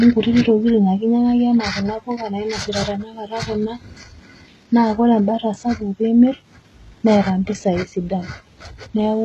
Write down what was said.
nkutiti tokitin ake inyang'aki anaa kuna poka nainosita tenakata kuna, naa ore embata sapuk piimirr neeta mpisai sidan. Neaku